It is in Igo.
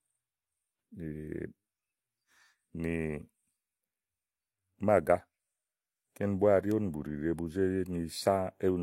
máàgá ké ni búá ówò nì bùɖì ɖe bu zé nì sá